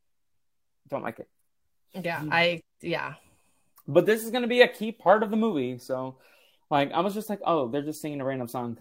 Don't like it. Yeah, mm. I, yeah. But this is going to be a key part of the movie. So like I was just like, oh, they're just singing a random song because